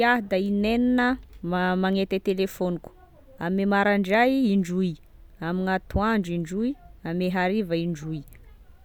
aho de in'enina ma- magnety e telefôniko, ame maraindray indroy, ame gn'antoandro indroy, ame hariva indroy.